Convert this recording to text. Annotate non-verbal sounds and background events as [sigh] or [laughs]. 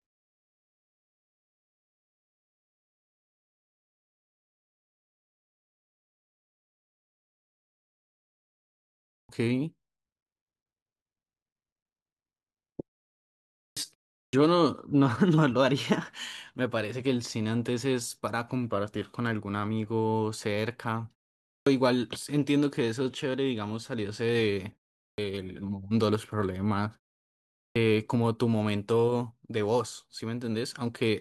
Ok. Pues yo no, no, [laughs] no lo haría. Me parece que el cine antes es para compartir con algún amigo cerca. Pero igual entiendo que eso es chévere, digamos, salirse de, del mundo, los problemas, eh, como tu momento de voz, ¿sí me entendés? Aunque